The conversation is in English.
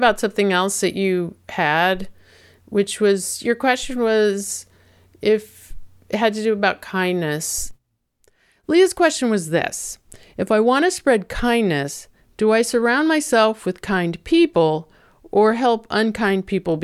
about something else that you had, which was your question was if it had to do about kindness. Leah's question was this If I want to spread kindness, do I surround myself with kind people or help unkind people be